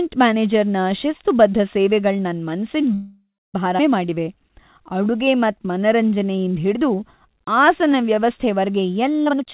ಮ್ಯಾನೇಜರ್ನ ಶಿಸ್ತುಬದ್ಧ ಸೇವೆಗಳ್ ನನ್ ಮನಸ್ಸಿನ್ ಬಾರನ್ ಮಾಡಿವೆ - ಅಡುಗೆ ಮತ್ ಮನರಂಜನೆಯಿಂದ್ ಹಿಡ್ದು ಆಸನ ವ್ಯವಸ್ಥೆ ವರ್ಗೆ ಎಲ್ಲವನ್ನೂ